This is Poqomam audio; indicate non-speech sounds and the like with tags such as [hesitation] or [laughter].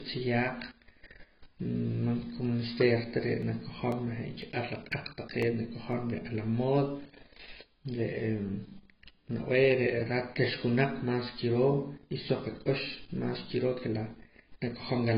ritziyaaq [hesitation] man komesteer ta re' nakojom re' je' nkiq'ar la q'aq taqee' nakojom re' a la mood [noise] re'e nab'ee re'e rat raxwinaq mas kiroo y suq mas kiroo ke la nakojom